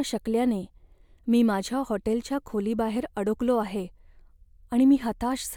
शकल्याने मी माझ्या हॉटेलच्या खोलीबाहेर अडकलो आहे आणि मी हताश